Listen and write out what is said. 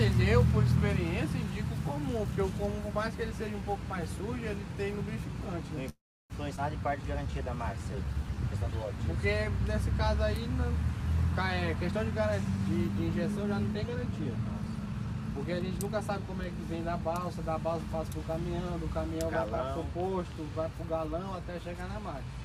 Eu, por experiência, indico comum, porque o comum, por mais que ele seja um pouco mais sujo, ele tem lubrificante. Né? Não influencia nada em parte de garantia da marca, aí, questão do óleo. Porque nesse caso aí, não, é, questão de, de, de injeção já não tem garantia. Porque a gente nunca sabe como é que vem da balsa, da balsa passa pro caminhão, do caminhão galão. vai para o posto, vai pro galão até chegar na máquina.